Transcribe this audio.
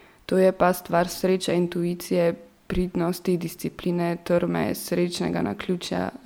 To je pa stvar sreče, intuicije, pridnosti, discipline, trme, srečnega naključja,